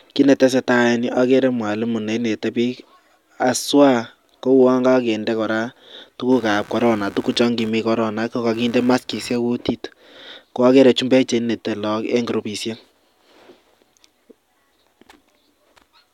Kit netesetai en Yu agere Mwalimu neinete bik aswai oakinde koik Tuku ab Corona yangimii korona anan kokakinde maskishek kutit kwagere chumbek Chenete lagok en kurubishek